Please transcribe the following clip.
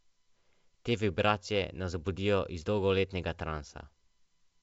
Te vibracije nas budijo iz dolgoletnega transa.